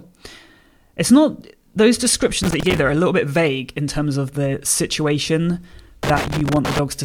it's not those descriptions that you gave there are a little bit vague in terms of the situation that you want the dogs to